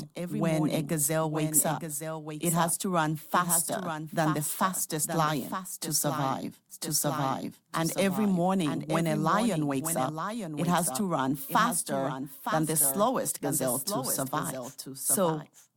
every morning when a gazelle wakes up, it has to run faster than the fastest lion to survive. And every morning when a lion wakes up, it has to run faster than the slowest gazelle to survive. So